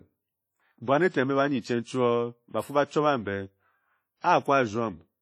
buan e-ten mbe ba nyinchan choo, ba-fu ba chuabang be, a-kwu a-wrom